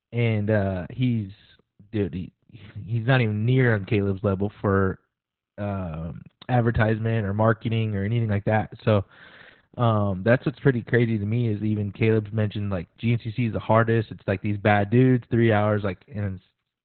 and uh, he's dude, he, he's not even near on Caleb's level for um, advertisement or marketing or anything like that. So. Um, that's what's pretty crazy to me is even Caleb's mentioned like GNCC is the hardest. It's like these bad dudes, three hours, like, and it's